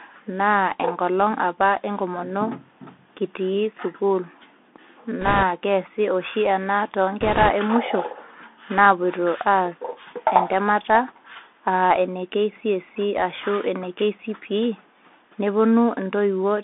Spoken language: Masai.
naa enkolong apa enkomono kitii sukuul . Naa keasi oshi ena too nkera emwisho napoito entemata aa ene KCSE ashu ene KCPE , neponu intoiwuo